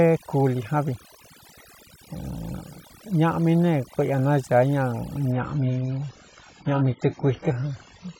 kulī ján vi ñaꞌ mi ne koó ia nañāa ña ñꞌ ñaꞌmi tɨɨkuitɨ́ jan